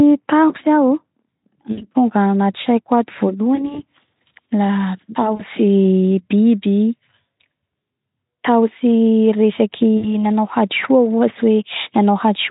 tahotsy iaho da tonga anaty saiko voalohany la tahotsy biby tahotsy resaky nanao hadisoa nanao hadisoa